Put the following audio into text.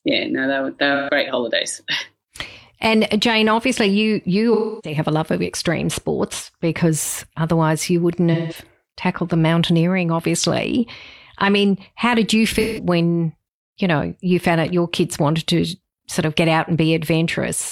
yeah. No, they were they were great holidays. And Jane, obviously, you you have a love of extreme sports because otherwise you wouldn't tackled the mountaineering. Obviously, I mean, how did you feel when you know you found out your kids wanted to sort of get out and be adventurous?